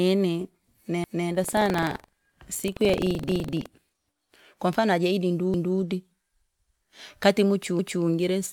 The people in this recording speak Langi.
nini, nenda sana! Siku ya idi, kwamfano daja idi ndudi, kati muchungire si-